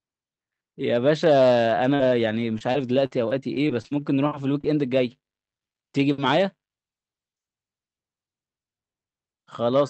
يا باشا انا يعني مش عارف دلوقتي اوقاتي ايه بس ممكن نروح في الويك اند الجاي تيجي معايا خلاص